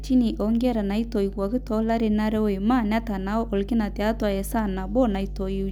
sitini oonkera naatoiwuoki toolarin aare oima netanaa orkina tiatua esaa nabo natoiunyieki